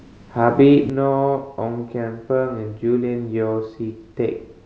Habib Noh Ong Kian Peng and Julian Yeo See Teck